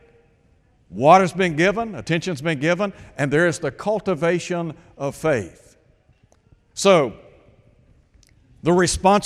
Water's been given, attention's been given, and there is the cultivation of faith. So, the